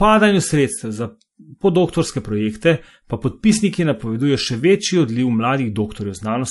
upadanju sredstev za podoktorske projekte pa podpisniki napovedujejo še večji odliv mladih doktorjev znanosti